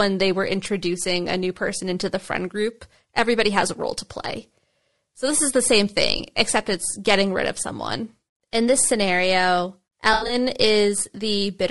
when they were introducing a new person into the friend group. Everybody has a role to play. So this is the same thing, except it's getting rid of someone. In this scenario, Ellen is the bitter